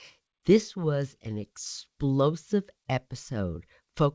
This was an explosive episode